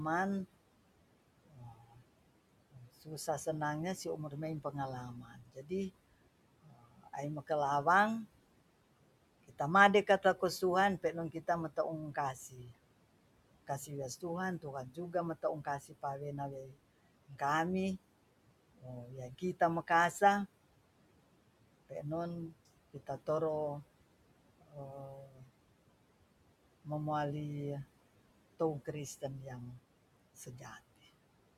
susa senangnya sio umurmein pengalaman jadi ai mekelawang kita made kata kosuhan pen'non kita meta'ung kasih kasih yos tuhan tuhan juga meta'ong kasih pawenawe angkami ya kita mekasa pe'non kitatoro mo'moali toung kristen yang sejati